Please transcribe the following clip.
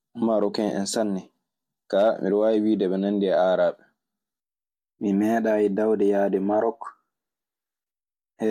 maroken en sanne, kaa miɗe waawi wiide e ɗe nanndi e araɓe. Mi meeɗaayi dawde yahde Maroc,